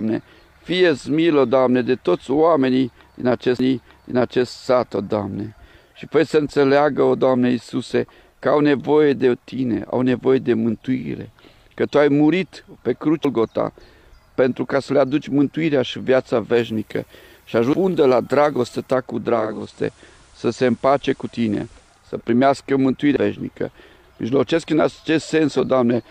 Doamne. fie milă, Doamne, de toți oamenii din acest sat, o, Doamne. Și fă să înțeleagă, o, Doamne Iisuse, că au nevoie de Tine, au nevoie de mântuire, că Tu ai murit pe crucea Golgota pentru ca să le aduci mântuirea și viața veșnică. Și ajute, răspundă la dragoste Ta cu dragoste, să se împace cu Tine, să primească mântuirea veșnică mijlocesc în acest sens, o Doamne,